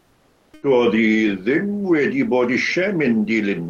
Doedd hi ddim wedi bod eisiau mynd i